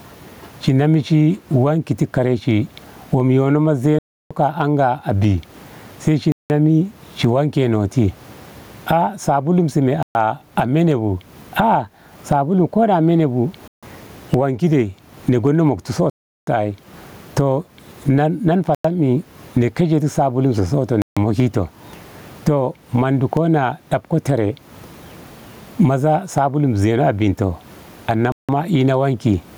ki namshi ma kareshi bomiyumo na zenati anga a bin sai shi nani zinani shi wanki ɗoshi a sabulum su a a menebu a sabulum koda menebu wankide na kuno mukti so ey to non non fataye tonmi na gojeto sabulum to to mendu kona ɗabka tare maza sabulum zenau a ben tou anama ina wanki.